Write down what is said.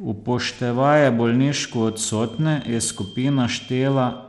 Upoštevaje bolniško odsotne je skupina štela